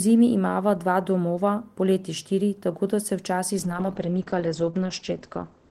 Pozimi imava dva domova, poleti štiri, tako da se včasih z nama premika le zobna ščetka.